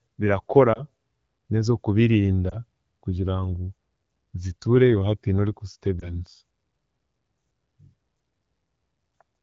birakora n'ez'okubirinda kugira ngu zituureyo hatiine orikuziteganisa.